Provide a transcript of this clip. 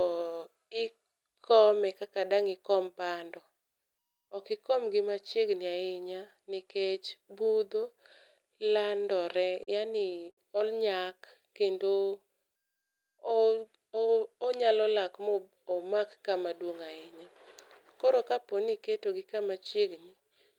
To ikome kaka dang' ikom bando, okikomgi machiegni ahinya nikech budho landore. Yaani onyak kendo onyalo lak mo omak kama duong' ahinya. Koro kaponi iketo gi kama chiegni,